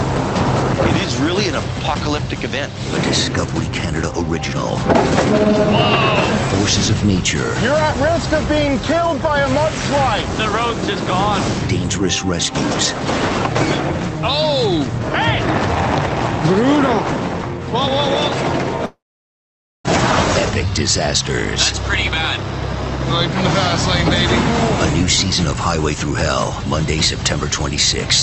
really an apocalyptic event. A Discovery Canada original. Whoa. Forces of nature. You're at risk of being killed by a mudslide. The road's just gone. Dangerous rescues. Oh! Hey! Brutal. Whoa, whoa, whoa. Epic disasters. That's pretty bad. Right from the fast lane, baby. A new season of Highway Thru Hell, Monday, September 26th,